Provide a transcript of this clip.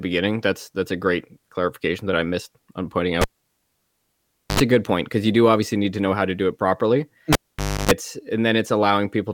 beginning. That's that's a great clarification that I missed on pointing out. a good point because you do obviously need to know how to do it properly. it's and then it's allowing people